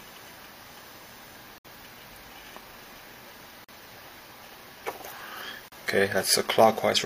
Okay, that's a clockwise